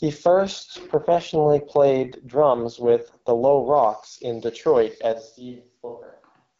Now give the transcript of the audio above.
He first professionally played drums with "The Low Rocks" in Detroit as Steve Booker.